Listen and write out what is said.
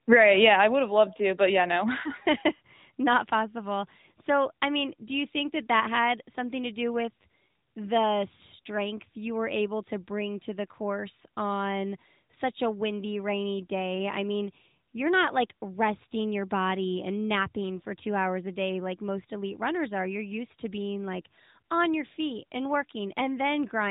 Right. Yeah. I would have loved to, but yeah, no. Not possible. So, I mean, do you think that that had something to do with the strength you were able to bring to the course on such a windy, rainy day. I mean, you're not like resting your body and napping for two hours a day like most elite runners are. You're used to being like on your feet and working and then